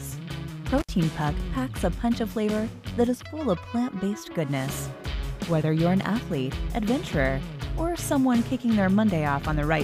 Protein Puck packs a punch of flavor that is full of plant based goodness. Whether you're an athlete, adventurer, or someone kicking their Monday off on the right